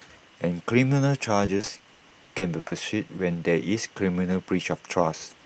and criminal charges can be pursued when there is criminal breach of trust